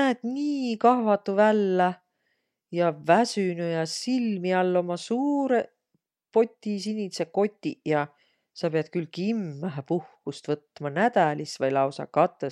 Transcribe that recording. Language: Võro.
näet nii kahvadu vällä, ja väsünüq, ja silmi all ommaq suurõq potisinidseq kotiq ja. Sa piät külh kimmähe puhkust võtma. Nädälis vai lausa katõs